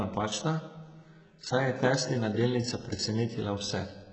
napačna, saj je Teslina delnica presenetila vse.